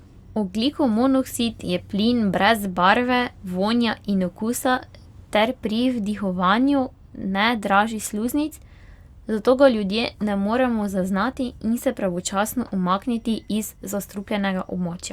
Ogljikov monoksid je plin brez barve, vonja in okusa ter pri vdihovanju ne draži sluznic, zato ga ljudje ne moremo zaznati in se pravočasno umakniti iz zastrupljenega območja.